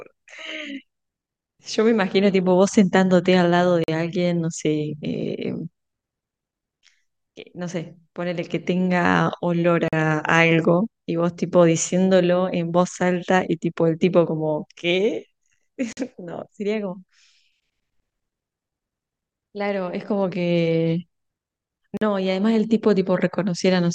Yo me imagino, tipo, vos sentándote al lado de alguien, no sé, eh, que- no sé, ponele que tenga olor a algo y vos, tipo, diciéndolo en voz alta y, tipo, el tipo como, ¿qué? No, sería como, claro, es como que, no, y además el tipo, tipo, reconociera, no